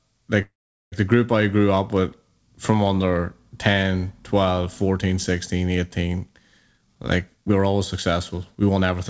like the group I grew up with from under 10, 12, 14, 16, 18, like we were always successful. We won everything